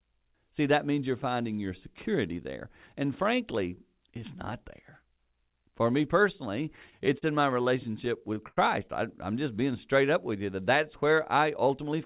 see, that means you're finding your security there. And frankly, it's not there. For me personally, it's in my relationship with Christ. I, am just being straight up with you that that's where I ultimately